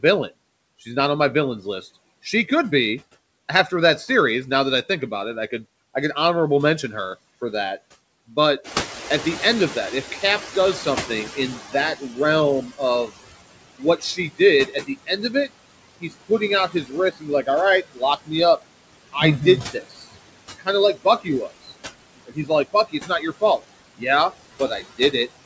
villain. She's not on my villains list. She could be after that series. Now that I think about it, I could I could honorable mention her for that. But at the end of that, if Cap does something in that realm of what she did, at the end of it, he's putting out his wrist and be like, "All right, lock me up. I mm-hmm. did this." Kind of like Bucky was, and he's like, "Bucky, it's not your fault." Yeah, but I did it.